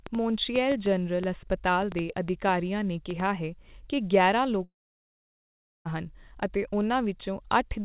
Montreal general ਹਸਪਤਾਲ ਦੇ ਅਧਿਕਾਰੀਆਂ ਨੇ ਕਿਹਾ ਹੈ ਕੀ ਗਿਆਰਾਂ ਲੋਕਾਂ ਹਨ ਅਤੇ ਉਨ੍ਹਾਂ ਵਿੱਚੋਂ ਅੱਠ